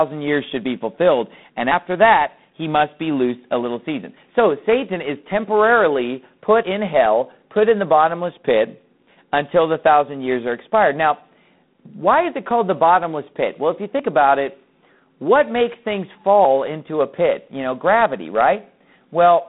thousand years should be fulfilled. And after that, he must be loosed a little season. So Satan is temporarily put in hell, put in the bottomless pit until the thousand years are expired. Now, why is it called the bottomless pit? Well, if you think about it, what makes things fall into a pit? You know, gravity, right? Well,